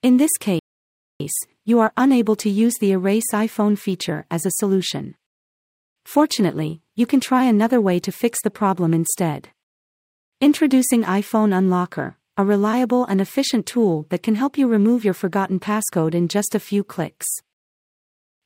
In this case, you are unable to use the Erase iPhone feature as a solution. Fortunately, you can try another way to fix the problem instead. Introducing iPhone Unlocker, a reliable and efficient tool that can help you remove your forgotten passcode in just a few clicks.